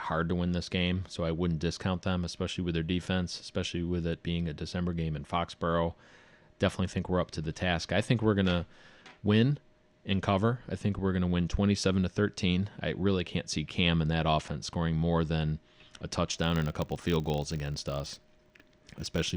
hard to win this game, so I wouldn't discount them, especially with their defense, especially with it being a December game in Foxborough. Definitely think we're up to the task. I think we're going to win in cover. I think we're going to win 27 to 13. I really can't see Cam in that offense scoring more than a touchdown and a couple field goals against us, especially